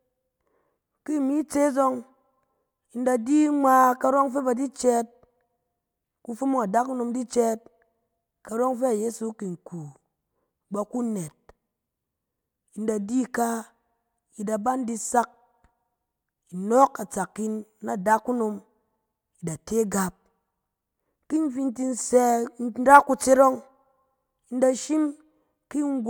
Ki imi tse zɔng na di ngma karɔ yɔng fɛ ba kin di cɛɛt, kufumung adakunom di cɛɛt, karɔ yɔng fɛ adakunom kin kuu, ba ku nɛt, in da di ika, i da ban di sak, inɔɔk atsak yin na adakunom da te agap. Ki in tsin fɛ in sɛ in ra kutseet ɔng, in da shim, ki in